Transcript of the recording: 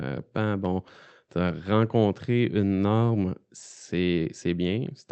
euh, pans. Bon, rencontrer une norme, c'est bien, c'est